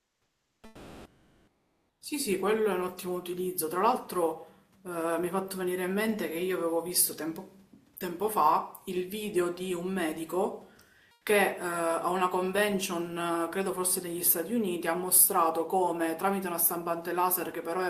Sì, sì, quello è un ottimo utilizzo. Tra l'altro, eh, mi è fatto venire in mente che io avevo visto tempo, tempo fa il video di un medico che eh, a una convention, eh, credo forse negli Stati Uniti, ha mostrato come tramite una stampante laser che però era